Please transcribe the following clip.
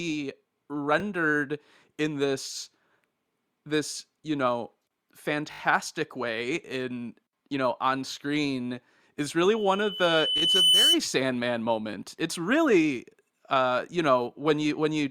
be rendered in this this you know fantastic way in you know on screen is really one of the it's a very sandman moment it's really uh you know when you when you